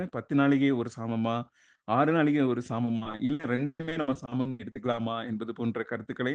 பத்து நாளிகை ஒரு சாமமாக ஆறு நாளைக்கு ஒரு சாமமா இல்ல ரெண்டையுமே நம்ம சாமம்னு எடுத்துக்கலாமா என்பது போன்ற கருத்துக்களை